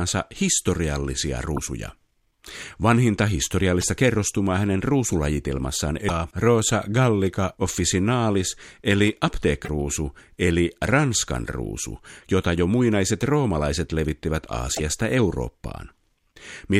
historiallisia ruusuja. Vanhinta historiallista kerrostumaa hänen ruusulajitelmassaan edustaa Rosa gallica officinalis eli apteekkarin ruusu eli Ranskan ruusu, jota jo muinaiset roomalaiset levittivät Aasiasta Eurooppaan.